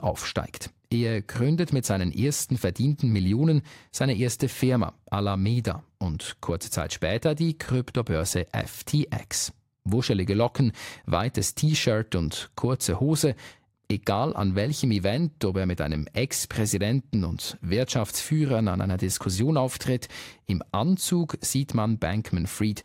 aufsteigt. Er gründet mit seinen ersten verdienten Millionen seine erste Firma, Alameda, und kurze Zeit später die Kryptobörse FTX. Wuschelige Locken, weites T-Shirt und kurze Hose, egal an welchem Event, ob er mit einem Ex-Präsidenten und Wirtschaftsführern an einer Diskussion auftritt, im Anzug sieht man Bankman Fried